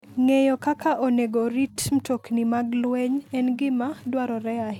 Ng'eyo kaka onego orit mtokni mag lweny en gima dwarore